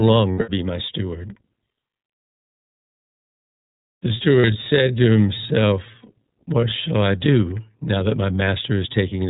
longer be my steward. The steward said to himself, What shall I do now that my master is taking the